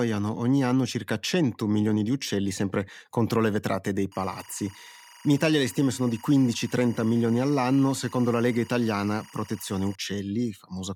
muoiano ogni anno circa 100 milioni di uccelli sempre contro le vetrate dei palazzi. In Italia le stime sono di 15-30 milioni all'anno, secondo la Lega Italiana Protezione Uccelli, famosa